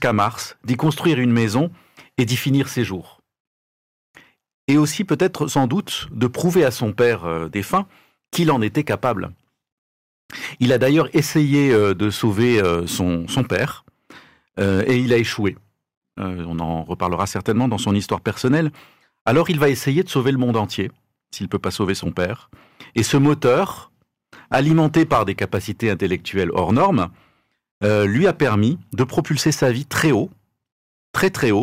Mars, d'y construire une maison et d'y finir ses jours. Et aussi peut-être sans doute de prouver à son père euh, défunt qu'il en était capable. Il a d'ailleurs essayé euh, de sauver euh, son, son, père et il a échoué. on en reparlera certainement dans son histoire personnelle. Alors il va essayer de sauver le monde entier, s'il ne peut pas sauver son père. Et ce moteur, alimenté par des capacités intellectuelles hors normes, euh, lui a permis de propulser sa vie très haut, très très